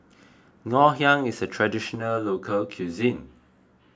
Ngoh Hiang is a Traditional Local Cuisine